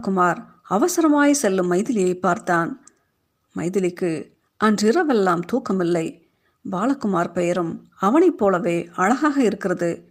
பாலகுமார் அவசரமாய் செல்லும் மைதிலியை பார்த்தான் மைதிலிக்கு அன்றிரவெல்லாம் தூக்கமில்லை பாலகுமார் பெயரும் அவனைப் போலவே அழகாக இருக்கிறது